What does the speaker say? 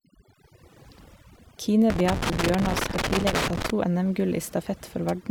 Kine Beate Bjørnås har tidligere tatt to NM-gull i stafett for Varden.